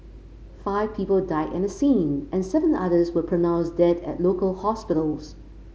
five people died at the scene and seven others were pronounced dead at local hospitals